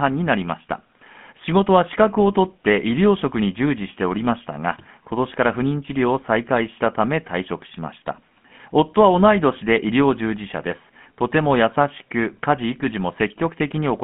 半になりました仕事は資格を取って医療職に従事しておりましたが今年から不妊治療を再開したため退職しました夫は同い年で医療従事者です。とても優しく、家事育児も積極的に行